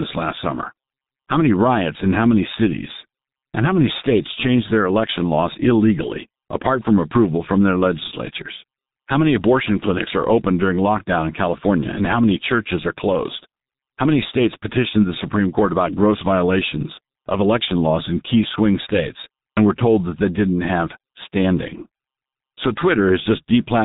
this last summer? How many riots in how many cities? And how many states changed their election laws illegally, apart from approval from their legislatures? How many abortion clinics are open during lockdown in California, and how many churches are closed? How many states petitioned the Supreme Court about gross violations of election laws in key swing states and were told that they didn't have standing. So Twitter has just deplatformed